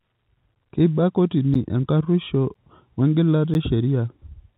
Keiba kotini enkaruosho oo engilata e sheriaa.